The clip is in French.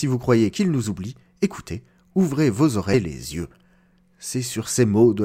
vous croyez qu'il nous oublie, écoutez, ouvrez vos oreilles les yeux. C'est sur ces mots de